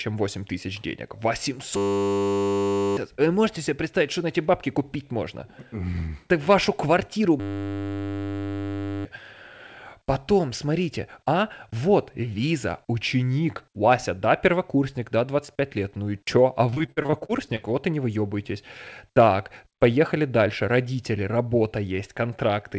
чем 8 тысяч денег. 860 месяц. Вы можете себе представить, что на эти бабки купить можно? Так вашу квартиру Потом, смотрите, а вот виза, ученик, Вася, да, первокурсник, да, 25 лет, ну и чё, а вы первокурсник, вот и не выебывайтесь. Так, Поехали дальше. Родители, работа есть, контракты